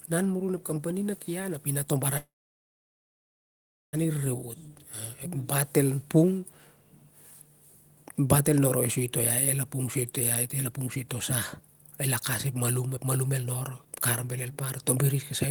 an murun ep company na ki an ap ina ta bawar ire wot. Ep bat i pung ep malun i noroi soi a rop to ai el a pung soi to seh el akas ep malun el nor ep kam bel el par to binis kasai